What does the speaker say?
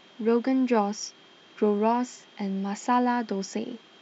Rogan Josh Gyros and Masala Dosa